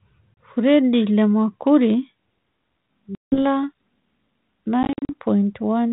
Furedi le makuri $9.12